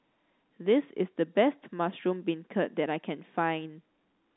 this is the best Mushroom Beancurd that I can find